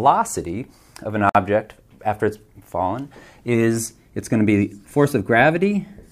velocity of an object after it's fallen is it's going to be force of gravity